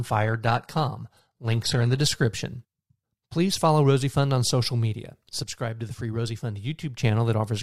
bonfire.com. Links are in the description. Please follow Rosie Fund on social media. Subscribe to the free Rosie Fund YouTube channel that offers